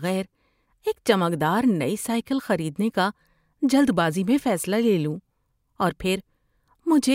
بغیر ایک چمکدار نئی سائیکل خریدنے کا جلد بازی میں فیصلہ لے لوں اور پھر مجھے